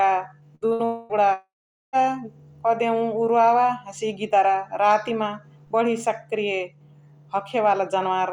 दुनु यगुडा कदेउ उरुवा वा हसे गिडर राती मा बढी सकरैया हखे वाला जनवोर